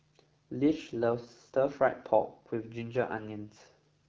Lish loves Stir Fry Pork with Ginger Onions